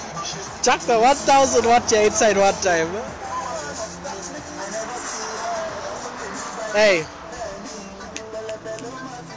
Chuck the 1000 watch your inside one time. Hey.